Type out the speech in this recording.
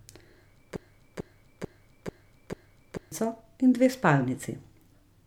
knjižnico in dve spalnici.